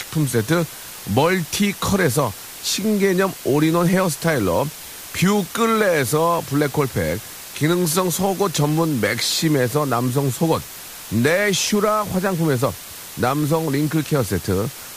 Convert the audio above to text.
식품 세트, 멀티컬에서 신개념 올인원 헤어스타일러, 뷰끌레에서 블랙홀팩, 기능성 속옷 전문 맥심에서 남성 속옷, 내슈라 네 화장품에서 남성 링클 케어 세트,